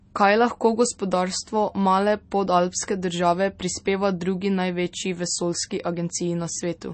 Kaj lahko gospodarstvo male podalpske države prispeva drugi največji vesoljski agenciji na svetu?